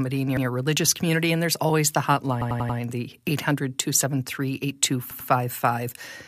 somebody in your religious community. And there's always the hotline, the 800 273 8255,